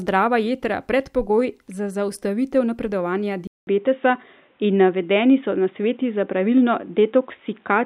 zdrava jetra predpogoj za zaustavitev napredovanja diabetesa, in navedeni so nasveti za pravilno detoksikacijo